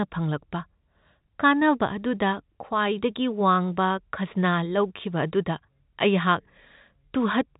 ꯐꯪꯂꯛꯄ ꯀꯥꯟꯅꯕ ꯑꯗꯨꯗ ꯈ꯭ꯋꯥꯏꯗꯒꯤ ꯋꯥꯡꯕ ꯈꯥꯖꯅꯥ ꯂꯧꯈꯤꯕ ꯑꯗꯨꯗ ꯑꯩꯍꯥꯛ